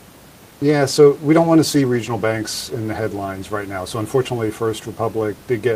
Yeah, so we don't want to see regional banks in the headlines right now. So unfortunately, First Republic did get